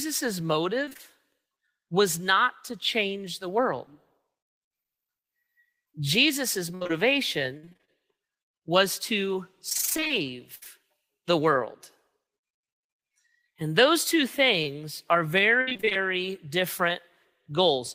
Jesus' motive was not to change the world. Jesus' motivation was to save the world. And those two things are very, very different goals.